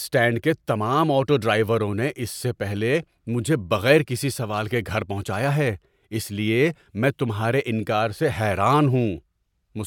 Stand کے تمام auto ڈرائیوروں نے اس سے پہلے مجھے بغیر کسی سوال کے گھر پہنچایا ہے، اس لیے میں تمہارے انکار سے حیران ہوں!